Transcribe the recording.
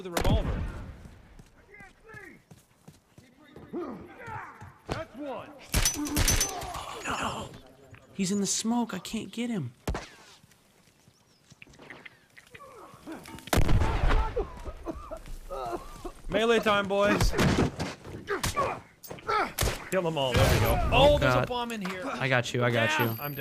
with a revolver. That's one. Oh no! He's in the smoke. I can't get him. Melee time, boys. Kill them all. There we go. Oh, oh there's a bomb in here. I got you. I got you. I'm